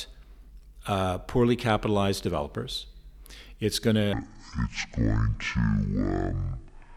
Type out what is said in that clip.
uh, poorly capitalized developers. It's gonna it's going to um,